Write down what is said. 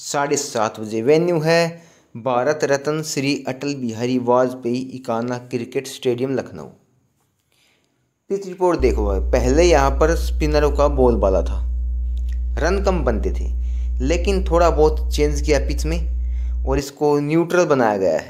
साढ़े सात बजे वेन्यू है Bharat Ratna Shri Atal Bihari Vajpayee Ekana cricket stadium Lucknow pitch report देखो पहले यहाँ पर स्पिनरों का बाला था रन कम बनते थे लेकिन थोड़ा बहुत चेंज किया पिच में और इसको न्यूट्रल बनाया गया है